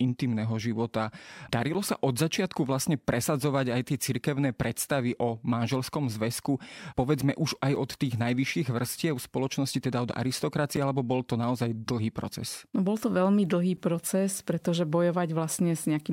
intimného života. Darilo sa od začiatku vlastne presadzovať aj tie cirkevné predstavy o manželskom zväzku, povedzme už aj od tých najvyšších vrstiev spoločnosti, teda od aristokracie, alebo bol to naozaj dlhý proces? No bol to veľmi dlhý proces, pretože bojovať vlastne s nejakými